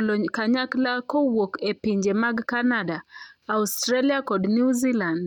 kanyakla kowuok e pinje mag Kanada, Australia kod New Zealand.